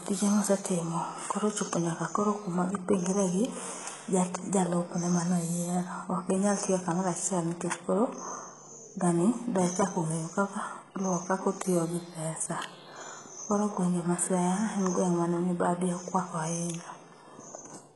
tije mosetimo korochopo nyaka kuma gipingre gi jalupne manoyiero. Ok ginyal tiyo kamorachiel nikech koro ng'ani ber kakong'eyo kaka luwo kakotiyi gi pesa. Koro pinje ma Siaya en gweng' mane mibadhi okwako ahinya.